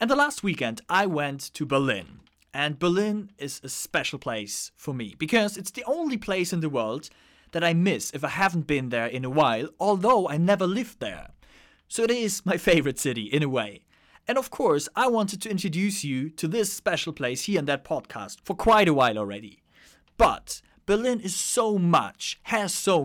and the last weekend I went to Berlin. And Berlin is a special place for me because it's the only place in the world that I miss if I haven't been there in a while, although I never lived there so it is my favorite city in a way. And of course, I wanted to introduce you to this special place here in that podcast for quite a while already. But Berlin is so much, has so